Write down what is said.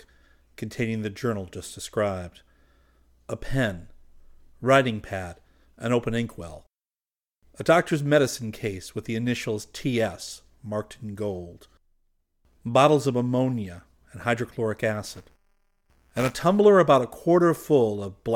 containing the journal just described, a pen, writing pad, an open inkwell, a doctor's medicine case with the initials TS marked in gold, bottles of ammonia and hydrochloric acid, and a tumbler about a quarter full of